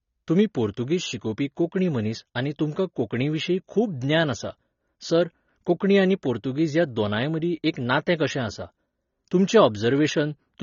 तुमी पोर्तुगीज शिकोवपी कोंकणी मनीस आनी तुमकां कोंकणीविशीं खूब ज्ञान आसा. सर, कोंकणी आनी पोर्तुगीज ह्या दोनांयमदीं एक नातें कशें आसा. तुमचें ओबजर्वेशन,